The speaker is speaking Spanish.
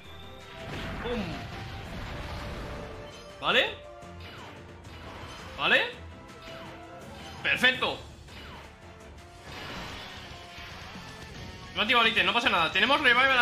¡Pum! ¿Vale? ¿Vale? ¡Perfecto! No activado el ítem, no pasa nada Tenemos Revival